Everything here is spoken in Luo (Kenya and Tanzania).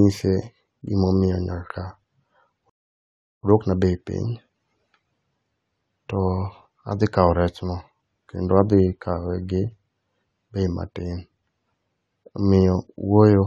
manyise gima omiyo nyaka oduokna bei piny, to adhi kawo rech no, kendo adhi kawe gi bei mapiny. Omiyo wuoyo